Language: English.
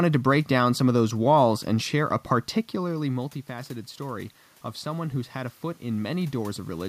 wanted to break down some of those walls and share a particularly multifaceted story of someone who's had a foot in many doors of religion